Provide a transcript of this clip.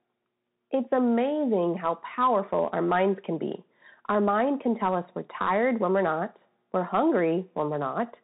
It's amazing how powerful our minds can be. Our mind can tell us we're tired when we're not, we're hungry when we're not,